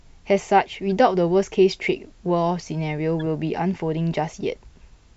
as such we doubt the worst case trade war scenario will be unfolding just yet